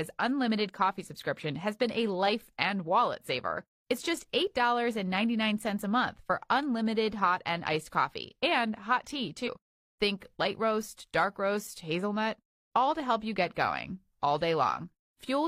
unlimited coffee subscription has been a life and wallet saver. It's just $8.99 a month for unlimited hot and iced coffee, and hot tea, too. Think light roast, dark roast, hazelnut, all to help you get going all day long. Fuel